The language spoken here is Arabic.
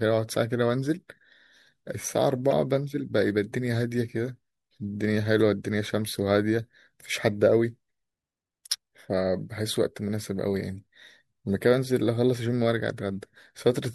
اقعد ساعة كده وانزل الساعة 4 بنزل بقى يبقى الدنيا هادية كده الدنيا حلوة الدنيا شمس وهادية مفيش حد قوي فبحس وقت مناسب قوي يعني ممكن انزل اخلص الجيم وارجع اتغدى بس فترة